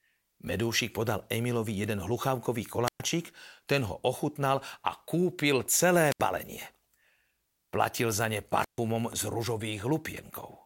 Medúšik podal Emilovi jeden hluchavkový koláčik, ten ho ochutnal a kúpil celé balenie. Platil za ne parfumom z ružových lupienkov.